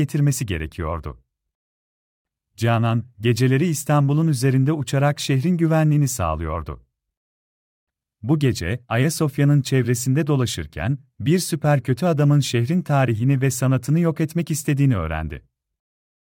getirmesi gerekiyordu. Canan, geceleri İstanbul'un üzerinde uçarak şehrin güvenliğini sağlıyordu. Bu gece, Ayasofya'nın çevresinde dolaşırken, bir süper kötü adamın şehrin tarihini ve sanatını yok etmek istediğini öğrendi.